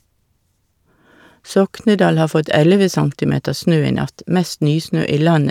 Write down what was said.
Soknedal har fått elleve centimeter snø i natt, mest nysnø i landet